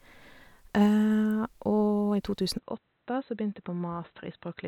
Og i to tusen og åtte så begynte jeg på master i språklig